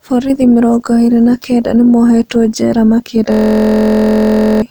Borithi mĩrongo ĩrĩ na kenda nĩmohetwe jera makĩenda